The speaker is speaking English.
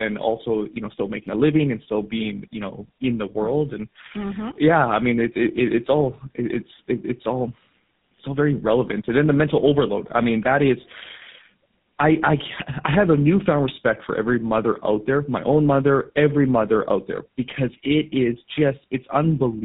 then also you know still making a living and still being you know in the mm-hmm. world and mm-hmm. yeah, I mean it's it, it's all it's it, it's all it's all very relevant. And then the mental overload. I mean that is I, I, I have a newfound respect for every mother out there, my own mother, every mother out there, because it is just it's unbelievable